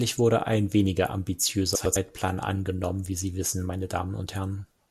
wurde ein weniger ambitiöser Zeitplan angenommen, wie Sie wissen, meine Damen und Herren.